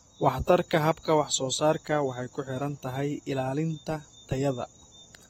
Waxtarka habka wax soo saarka waxay ku xiran tahay ilaalinta tayada.